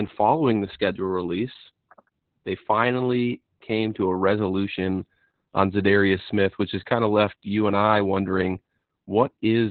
following the schedule release, they finally came to a resolution on Za'Darius Smith, which has kind of left you and I wondering what is